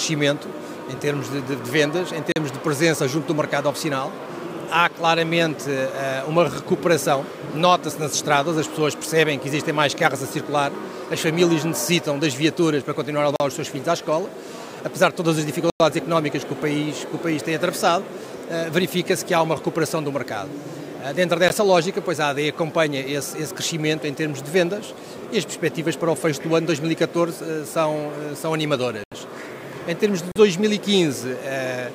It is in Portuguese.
crescimento em termos de, de, de vendas, em termos de presença junto do mercado oficinal há claramente eh, uma recuperação, nota-se nas estradas, as pessoas percebem que existem mais carros a circular, as famílias necessitam das viaturas para continuar a levar os seus filhos à escola, apesar de todas as dificuldades económicas que o país, que o país tem atravessado, eh, verifica-se que há uma recuperação do mercado. Eh, dentro dessa lógica, pois a AD acompanha esse, esse, crescimento em termos de vendas e as perspectivas para o fecho do ano 2014 são, são animadoras. Em termos de 2015,